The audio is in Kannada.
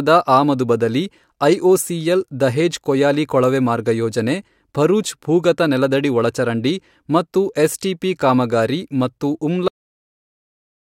ಆಮದು ಬದಲಿ, ಐಒಸಿಎಲ್ ದಹೇಜ್ ಕೊಯಾಲಿ ಕೊಳವೆ ಮಾರ್ಗ ಯೋಜನೆ, ಭರೂಚ್ ಭೂಗತ ನೆಲದಡಿ ಒಳಚರಂಡಿ ಮತ್ತು ಎಸ್ ಟಿಪಿ ಕಾಮಗಾರಿ ಮತ್ತು ಉಮ್ಲಾ